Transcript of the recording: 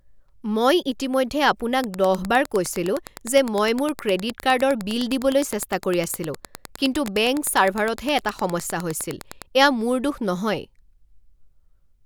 মই ইতিমধ্যে আপোনাক দহবাৰ কৈছিলোঁ যে মই মোৰ ক্ৰেডিট কাৰ্ডৰ বিল দিবলৈ চেষ্টা কৰি আছিলোঁ কিন্তু বেংক ছাৰ্ভাৰতহে এটা সমস্যা হৈছিল। এয়া মোৰ দোষ নহয়!